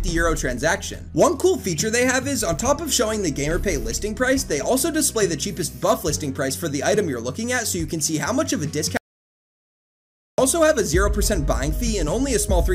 euro transaction. One cool feature they have is, on top of showing the GamerPay listing price, they also display the cheapest buff listing price for the item you're looking at so you can see how much of a discount also have a 0% buying fee and only a small